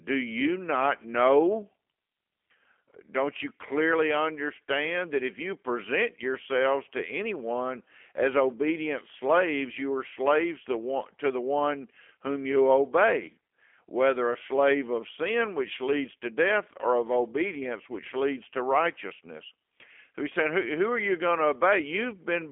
Do you not know? Don't you clearly understand that if you present yourselves to anyone as obedient slaves, you are slaves to the one whom you obey? whether a slave of sin, which leads to death, or of obedience, which leads to righteousness. So he said, who, who are you going to obey? You've been